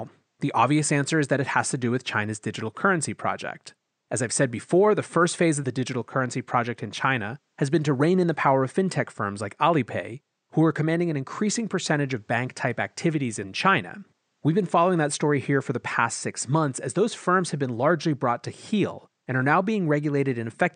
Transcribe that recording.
The obvious answer is that it has to do with China's digital currency project. As I've said before, the first phase of the digital currency project in China has been to rein in the power of fintech firms like Alipay who are commanding an increasing percentage of bank type activities in China. We've been following that story here for the past six months as those firms have been largely brought to heel and are now being regulated in effectively